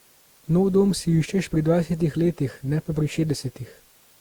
Nov dom si iščeš pri dvajsetih letih, ne pa pri šestdesetih.